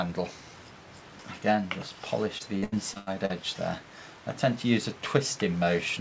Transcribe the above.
handle. Again, just polish the inside edge there. I tend to use a twisting motion